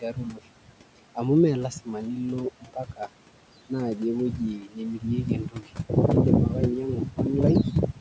tiatwa olosho. Amu mee lazima nilo mpaka ewueji naaji nemirieki entoki. Iindim ake ainyang'u online